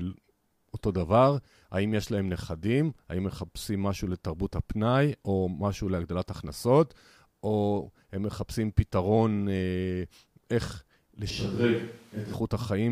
אותו דבר, האם יש להם נכדים, האם מחפשים משהו לתרבות הפנאי או משהו להגדלת הכנסות, או הם מחפשים פתרון אה, איך לשדרג את איכות החיים